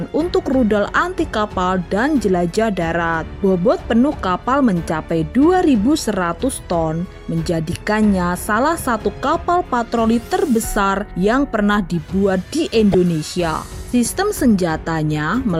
untuk rudal anti kapal dan jelajah darat. Bobot penuh kapal mencapai 2100 ton, menjadikannya salah satu kapal patroli patroli terbesar yang pernah dibuat di Indonesia. Sistem senjatanya